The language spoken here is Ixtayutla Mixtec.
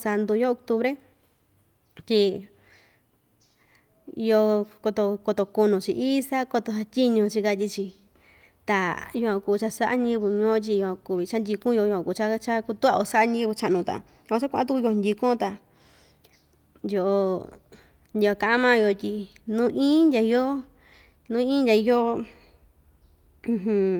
santu yoo octure tyi yoo koto koto kuñu‑chi isa koto satyiñu‑chi katyi‑chi ta yuakun kuu cha saꞌa ñiyɨvɨ nuu‑yo tyi yukuan kuvi cha ndyikun‑yo cha kutuꞌva‑yo saꞌa ñiyɨvɨ chaꞌnu ta vasu kuaꞌan tuku yoo xindikuyo ta yoꞌo yukuan kaꞌan maa‑yo tyi nuu iin ndya yoo nuu iin ndya yoo